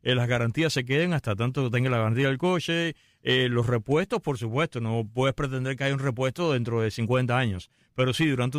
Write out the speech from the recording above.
eh, las garantías se queden hasta tanto que tenga la garantía del coche, eh, los repuestos, por supuesto, no puedes pretender que haya un repuesto dentro de 50 años, pero sí, durante